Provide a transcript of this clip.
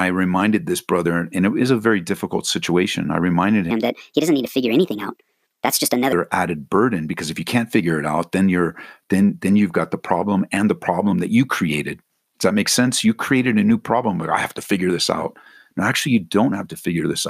I reminded this brother and it is a very difficult situation. I reminded him that he doesn't need to figure anything out that's just another added burden because if you can't figure it out then you're then then you've got the problem and the problem that you created does that make sense you created a new problem but i have to figure this out no actually you don't have to figure this